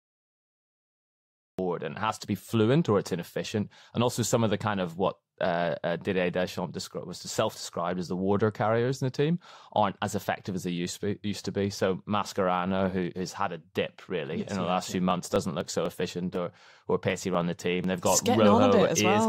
forward, and it has to be fluent or it's inefficient. And also some of the kind of what uh, uh, Didier Deschamps descri- was self-described as the water carriers in the team aren't as effective as they used to be. Used to be. So Mascherano, who has had a dip really in the last few months, doesn't look so efficient or or pacey around the team. They've got Rojo is well.